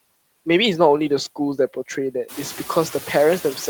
maybe is not only the school that portray that it's because the parents themselves